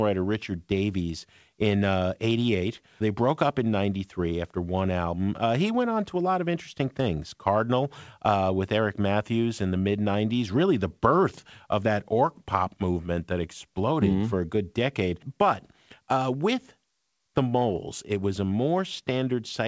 songwriter Richard Davies in uh, 88. They broke up in 93 after one album. Uh, he went on to a lot of interesting things Cardinal uh, with Eric Matthews in the mid 90s, really the birth of that orch pop movement that exploded mm-hmm. for a good decade. But uh, with the Moles. It was a more standard